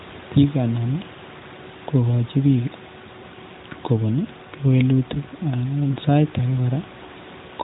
bik Anan kogochi bik kobun kewelutik anan sait age kora ko